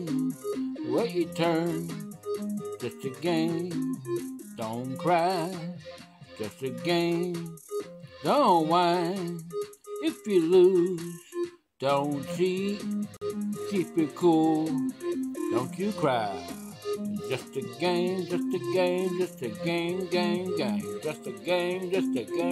wait your turn. Just a game. Don't cry, just a game. Don't whine if you lose. Don't cheat, keep it cool. Don't you cry. Just a game, just a game, just a game, game, game. Just a game, just a